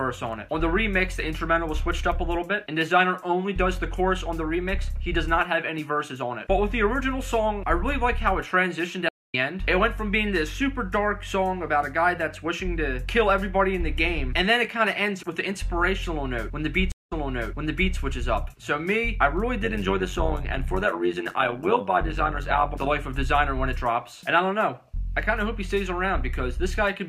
verse on it. On the remix, the instrumental was switched up a little bit, and Desiigner only does the chorus on the remix. He does not have any verses on it. But with the original song, I really like how it transitioned at end. It went from being this super dark song about a guy that's wishing to kill everybody in the game, and then it kind of ends with the inspirational note when the beat switches up. So me, I really did enjoy the song, and for that reason, I will buy Desiigner's album, The Life of Desiigner, when it drops. And I don't know, I kind of hope he stays around because this guy could